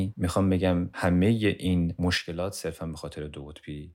میخوام بگم همه این مشکلات صرفا به خاطر دو قطبی